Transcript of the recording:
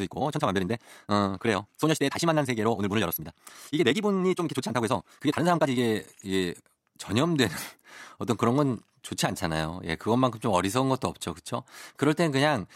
있고, 천차만별인데, 어, 그래요. 소녀시대의 다시 만난 세계로 오늘 문을 열었습니다. 이게 내 기분이 좀 이렇게 좋지 않다고 해서 그게 다른 사람까지 이게, 이게 전염되는 어떤 그런 건 좋지 않잖아요. 예, 그것만큼 좀 어리석은 것도 없죠. 그렇죠? 그럴 땐 그냥